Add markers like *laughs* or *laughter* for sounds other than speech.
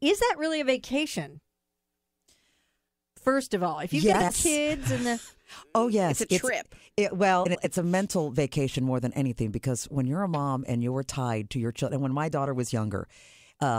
Is that really a vacation? First of all, if you've yes. got the kids and the *laughs* Oh yes, it's a it's, trip. It, well, and it's a mental vacation more than anything because when you're a mom and you're tied to your children. When my daughter was younger, uh,